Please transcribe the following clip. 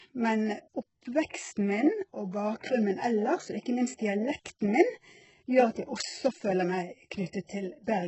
Men oppveksten min og bakgrunnen min ellers, og ikke minst dialekten min, gjør at jeg også føler meg knyttet til